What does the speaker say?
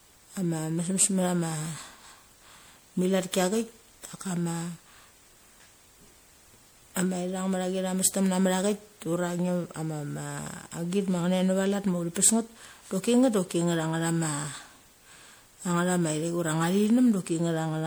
Ama mesmes matha ma milat ki haik da kama ithang amastemne mecha haik ura git ma agit ma nget nave lat ma uthi pes nget doki nget doki nget ngama ma, ngathama ithaik ura nga thinum doki ngeth angatha